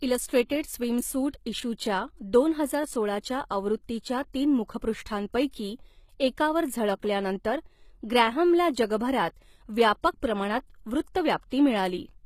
Illustrated swimsuit इश्यूच्या दोन हजार सोळाच्या आवृत्तीच्या तीन मुखपृष्ठांपैकी एकावर झळकल्यानंतर ग्रॅहमला जगभरात व्यापक प्रमाणात वृत्तव्याप्ती मिळाली.